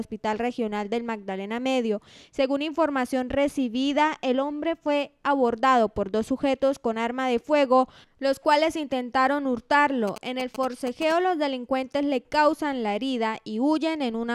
Hospital Regional del Magdalena Medio. Según información recibida, el hombre fue abordado por dos sujetos con arma de fuego los cuales intentaron hurtarlo. En el forcejeo los delincuentes le causan la herida y huyen en una